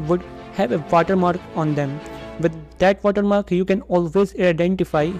would have a watermark on them. With that watermark, you can always identify